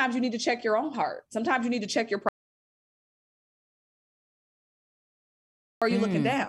you need to check your own heart. Sometimes you need to check your are you mm. looking hmm. down?